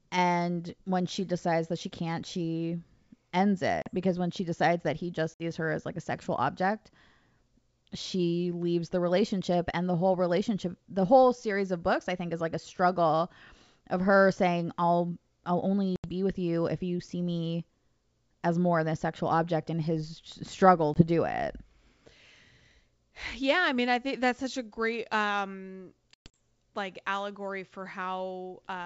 And when she decides that she can't, she ends it because when she decides that he just sees her as like a sexual object, she leaves the relationship and the whole relationship the whole series of books i think is like a struggle of her saying i'll i'll only be with you if you see me as more than a sexual object and his struggle do it yeah i mean i think that's such a great um like allegory for how